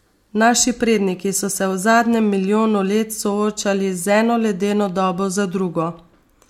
Naši predniki so se v zadnjem milijonu let soočali z eno ledeno dobo za drugo.